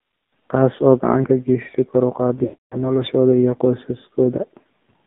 Kaas oo gacan ka geysta kor u qaadista noloshooda iyo qoysaskooda.